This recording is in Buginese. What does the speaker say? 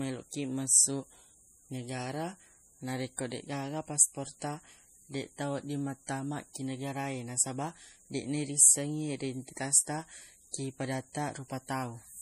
meloq kiq messu negara narekko deq gaga paspor taq deq tawedding mattama ki negara e nasabaq deq nerisseng i ri identitas taq ki padattaq rupa tau